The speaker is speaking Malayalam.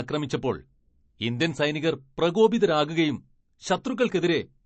ആക്രമിച്ചപ്പോൾ ഇന്ത്യൻ സൈനികർ പ്രകോപിതരാകുകയും ശത്രുക്കൾക്കെതിരെ